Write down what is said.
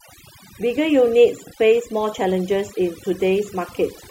bigger units face more challenges in today's market